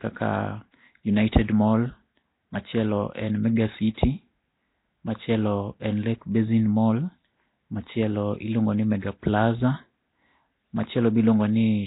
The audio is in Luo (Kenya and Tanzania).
kaka, United Mall, machielo en Mega City, machielo en Lake Basin Mall, machielo iluongo ni Mega Plaza, machielo biluongo ni